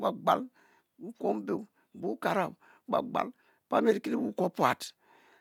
gbal, a'pami a'riki le wukuo puat